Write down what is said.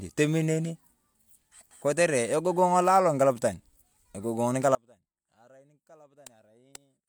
Kotere egogong lo anikalapatan egogong nyikalapatan